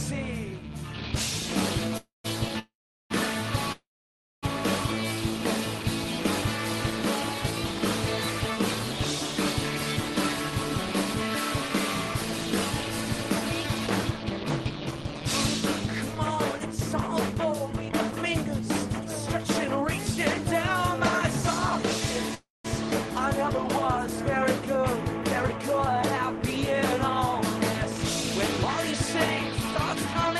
backseat.